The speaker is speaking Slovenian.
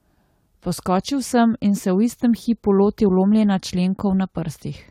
Poskočil sem in se v istem hipu lotil lomljenja členkov na prstih.